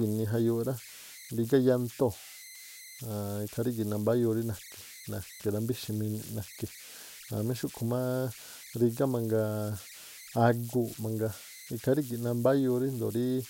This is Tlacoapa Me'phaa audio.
gi̱nii jayuuꞌ rá rigá yántóo̱ na̱ke̱ ra̱mbíxi̱mini̱ꞌ na̱ke jamí xúꞌkhu máá rigá aguu̱ꞌ mangaa ikhaa rígi̱ꞌ nambáyuu ríndoo̱